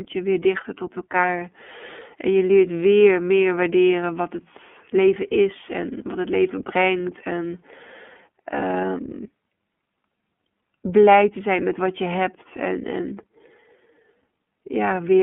je weer dichter tot elkaar. En je leert weer meer waarderen wat het leven is en wat het leven brengt. En ehm, blij te zijn met wat je hebt. En, en ja,